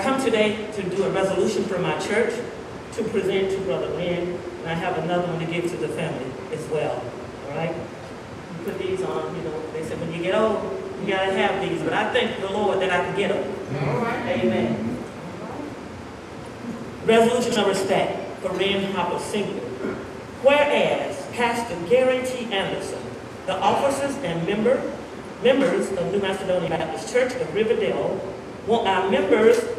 come today to do a resolution for my church to present to Brother Lynn, and I have another one to give to the family as well, all right? You put these on, you know, they said when you get old, you gotta have these, but I thank the Lord that I can get them. All right. Amen. Resolution of respect for Lynn Harper Singer. Whereas Pastor Gary T. Anderson, the officers and member, members of New Macedonia Baptist Church of Riverdale want our members